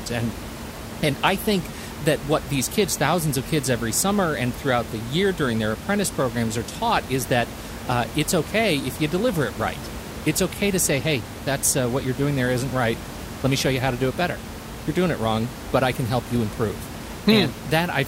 and and I think that what these kids, thousands of kids every summer and throughout the year during their apprentice programs, are taught is that uh, it's okay if you deliver it right. It's okay to say, hey, that's uh, what you're doing there isn't right. Let me show you how to do it better. You're doing it wrong but I can help you improve. Hmm. And that I